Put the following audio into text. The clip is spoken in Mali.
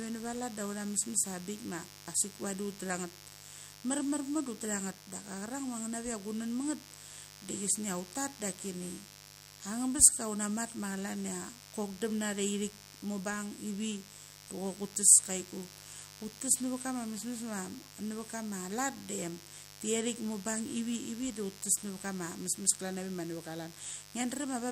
va loat de autha mesmes abik ma asik vadi utecha ngst. Marmar moa de utecha ngat, dacha krang ma nge nave chia gunanmengat de chisnia ut tat dak chini angebes sia u namat ma klan chia chocl damna thichik, mubang ive de chok utes choiku, utes nevet kama mesmes ma nevet kama lat de teathik, mubang ive, ive de utes nave kama mesmes klan nave ma nave ka lat. Ngia derem chia